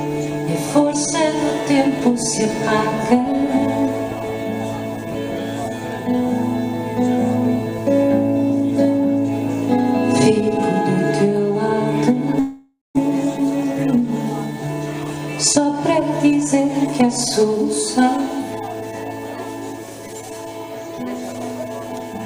a força do tempo se apaga Fico do teu lado Só para dizer que a solução